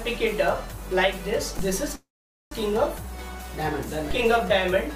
pick it up like this this is king of diamond, diamond. king of diamond